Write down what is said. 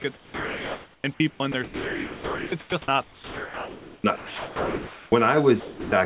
schizophrenia and people in their 30s and 40s. It's just not super common. Not super common. When I was back